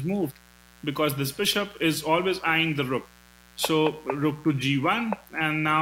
moved. Because this bishop is always eyeing the rook. So rook to g1. And now